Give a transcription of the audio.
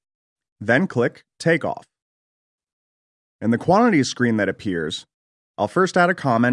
Then click Takeoff. In the quantity screen that appears, I'll first add a comment